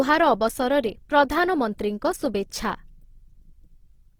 ଜୁହାର ଅବସରରେ ପ୍ରଧାନମନ୍ତ୍ରୀଙ୍କ ଶୁଭେଚ୍ଛା ।